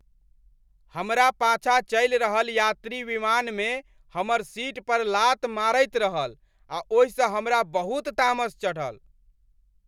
हमरा पाछाँ चलि रहल यात्री विमानमे हमर सीट पर लात मारैत रहल आ ओहिसँ हमरा बहुत तामस चढ़ल।